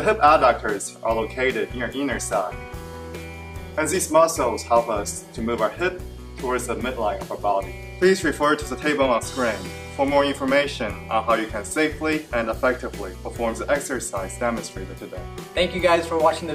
hip adductors are located in your inner side, and these muscles help us to move our hip towards the midline of our body. Please refer to the table on screen for more information on how you can safely and effectively perform the exercise demonstrated today. Thank you guys for watching the